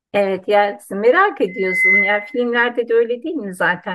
Evet yersin merak ediyorsun ya filmlerde de öyle değil mi zaten